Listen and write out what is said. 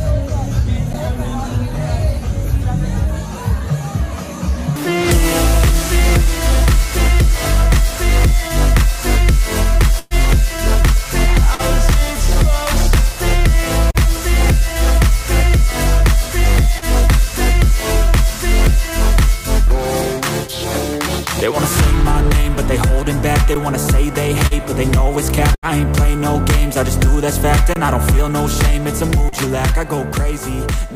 They wanna say my name, but they holding back They wanna say they hate, but they know it's cap I ain't play no games, I just do that's fact And I don't feel no shame, it's a mood you lack I go crazy,